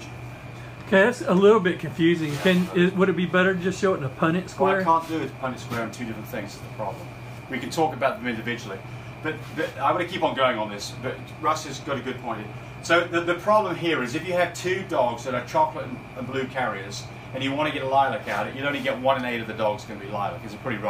gene. Okay, that's a little bit confusing. Can is, would it be better to just show it in a Punnett square? I can't do a Punnett square and two different things is the problem. We can talk about them individually. But, but i want to keep on going on this, but Russ has got a good point. So the, the problem here is if you have two dogs that are chocolate and, blue carriers, and you want to get a lilac out, of it, you only get one in eight of the dogs going to be lilac. It's a pretty